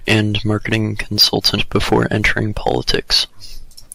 and marketing consultant before entering politics.